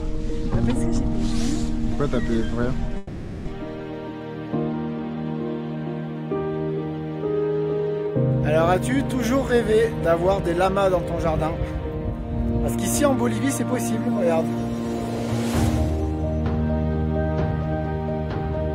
Pourquoi que j'ai t'as payé pour rien Alors as-tu toujours rêvé d'avoir des lamas dans ton jardin Parce qu'ici en Bolivie c'est possible, regarde.